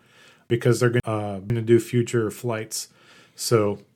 uh, because they're going to do future flights. So